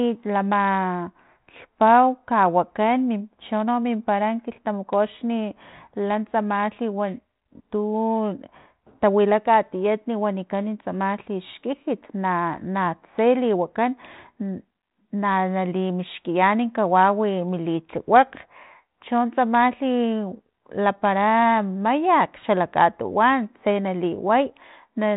i lama lhpua kawakan mim cho mimpara kilhtamaku axni, lantsamalhi wan utawila katiet wanikan tsamalhi xkijit na- natse liwakan n- na- na limixkiyan kawawi militliwakg chon tsamalhi lapara mayak xala katuwan tse naliway, na